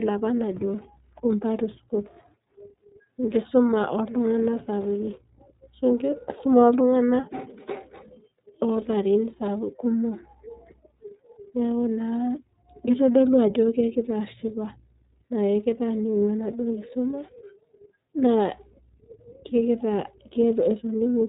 apa najo enkumparo sukuul . enkisuma ooltunganak Sapukin. enkisuma ooltunganak oo larin kumok. newku kitodolu ajo kegira ashipa. naa kegira aningu enaduoo kisuma. naa etooruooki